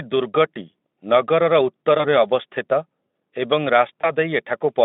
ଦୁର୍ଗଟି ନଗରର ଉତ୍ତରରେ ଅବସ୍ଥିତ ଏବଂ ରାସ୍ତା ଦେଇ ଏଠାକୁ